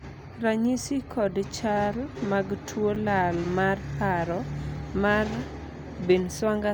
ranyisi kod chal mag tuo lal mar paro mar binwang'ers